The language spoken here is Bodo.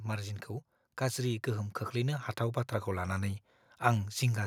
मार्जिनखौ गाज्रि गोहोम खोख्लैनो हाथाव बाथ्राखौ लानानै आं जिंगा